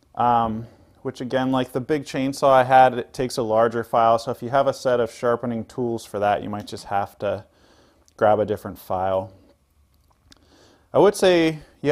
um, which again, like the big chainsaw I had, it takes a larger file. So if you have a set of sharpening tools for that, you might just have to grab a different file. I would say you